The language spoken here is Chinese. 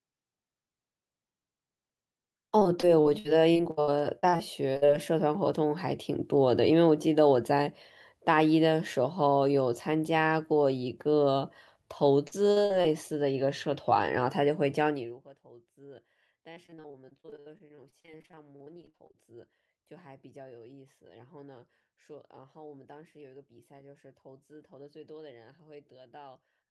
哦，对，我觉得英国大学的社团活动还挺多的，因为我记得我在大一的时候有参加过一个投资类似的一个社团，然后他就会教你如何投资，但是呢，我们做的都是那种线上模拟投资，就还比较有意思。然后呢，说，然后我们当时有一个比赛，就是投资投的最多的人还会得到，